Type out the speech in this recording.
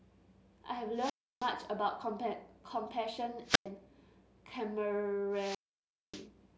I have much about compassion and camaraderie